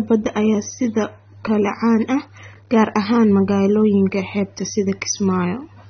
badda ayaa sidoo kale caan ah, gaar ahaan magaalooyinka xeebta sida Kismaayo